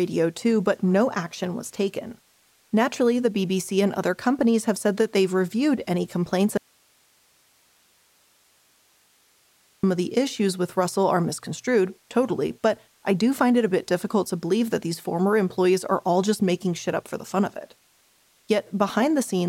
Radio 2, but no action was taken. Naturally, the BBC and other companies have said that they've reviewed any complaints some of the issues with Russell are misconstrued, totally, but I do find it a bit difficult to believe that these former employees are all just making shit up for the fun of it. Yet, behind the scenes,